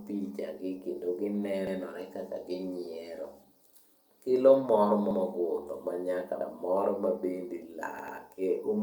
pichagi kendo ginenore kaka ginyiero. Kelo mor mogundho manyaka moro mabende lake